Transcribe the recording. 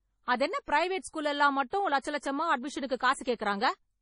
அது என்ன private school எல்லாம் மட்டும் லட்ச லட்சமா அட்மிஷனுக்கு காசு கேக்குறாங்க